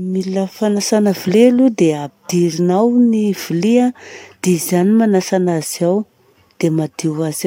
Ny milina fanasana vilia aloha dia ampidirina ao ny vilia, dia izy ihany manasa anazy ao, dia madio ho azy